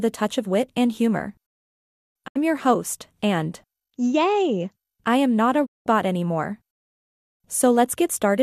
a touch of wit and humor. I'm your host, and yay! I am not a robot anymore. So let's get started